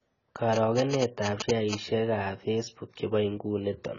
Karogenetap sheaisiekap facebook che po inguniton